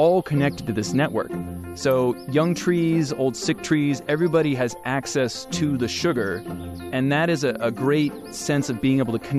all connected to this network. So young trees, old sick trees, everybody has access to the sugar. And that is a, a great sense of being able to